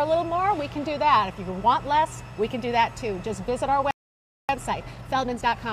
a little more, we can do that. If you want less, we can do that too. Just visit our website, feldmanns.com.